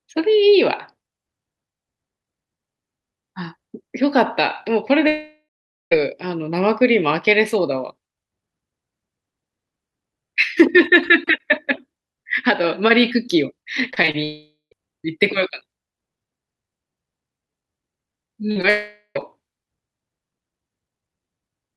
それいいわ。あ、よかった。もうこれでく、あの、生クリーム開けれそうだわ。あと、マリークッキーを買いに。行ってこようかな。うん、あと